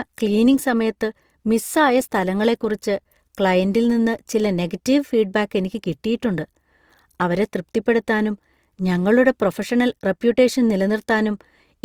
Cleaning സമയത്ത് miss ആയ സ്ഥലങ്ങളെക്കുറിച്ച് ക്ലയന്‍റില്‍ നിന്ന് ചില നെഗറ്റീവ് ഫീഡ്‌ബാക്ക് എനിക്ക് കിട്ടിയിട്ടുണ്ട്. അവരെ തൃപ്തിപ്പെടുത്താനും ഞങ്ങളുടെ പ്രൊഫഷണൽ റപ്യുട്ടേഷൻ നിലനിർത്താനും